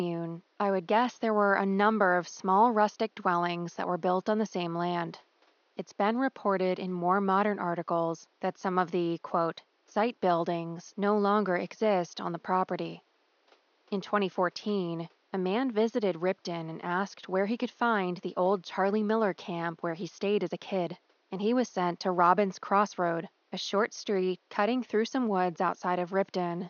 commune, I would guess there were a number of small rustic dwellings that were built on the same land. It's been reported in more modern articles that some of the, quote, site buildings no longer exist on the property. In 2014, a man visited Ripton and asked where he could find the old Charlie Miller camp where he stayed as a kid, and he was sent to Robbins Crossroad, a short street cutting through some woods outside of Ripton